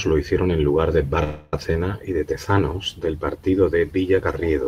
lo hicieron en lugar de Bárcena y de Tezanos, del partido de Villacarriedo.